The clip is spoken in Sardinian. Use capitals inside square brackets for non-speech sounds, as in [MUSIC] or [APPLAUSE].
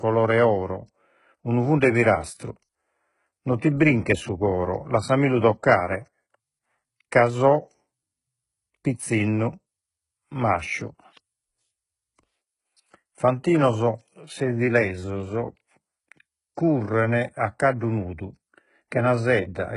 colore 'e oro. Unu fundu 'e pirastru, non ti brinchet su coro, lassamilu toccare ca so' pizzinnu masciu. Fantinos [UNINTELLIGIBLE] curren 'a caddu nudu, chena sedda, e